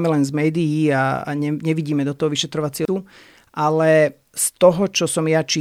len z médií a, nevidíme do toho vyšetrovacieho spisu, ale z toho, čo som ja